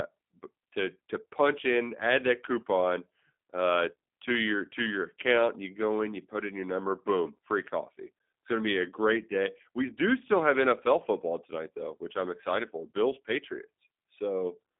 at to to punch in, add that coupon uh, to your to your account. You go in, you put in your number, boom, free coffee. It's going to be a great day. We do still have NFL football tonight though, which I'm excited for. Bills Patriots. So